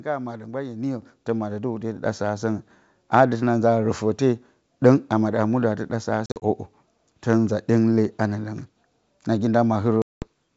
ka maɗǝ mgban hye niyo tǝn maɗǝ dɨ wudǝ dɨ ɗa sǝ-hasǝngɨn. Aa dɨ tǝna nza rɨfǝ te ɗǝng a maɗǝ a muɗǝ a dɨ ɗa sǝ-hase. ǝ'ǝ, tǝn nza ɗyengle a nǝ lǝngɨn. Nagi nda mahɨrǝ,